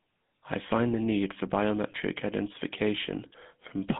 I find the need for biometric identification from